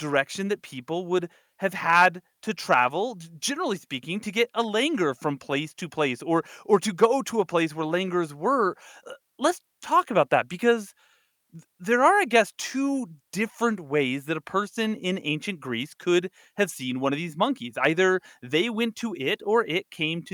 direction that people would have had to travel, generally speaking, to get a langur from place to place or or to go to a place where langurs were. Uh, let's talk about that because there are, I guess, two different ways that a person in ancient Greece could have seen one of these monkeys. Either they went to it or it came to